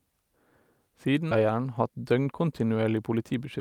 Siden kaféeieren hatt døgnkontinuerlig politibeskyttelse.